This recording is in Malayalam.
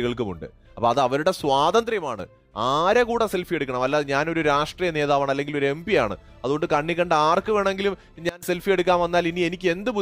സെലിബ്രിറ്റികൾക്കുമുണ്ട് അപ്പോൾ അത് അവരുടെ സ്വാതന്ത്ര്യമാണ് ആരെ കൂടെ സെൽഫി എടുക്കണം അല്ലാതെ ഞാനൊരു രാഷ്ട്രീയ നേതാവാണ് അല്ലെങ്കിൽ ഒരു എം പി ആണ് അതുകൊണ്ട് കണ്ണി കണ്ട ആർക്ക് വേണമെങ്കിലും ഞാൻ സെൽഫി എടുക്കാൻ വന്നാൽ ഇനി എനിക്ക് എന്ത്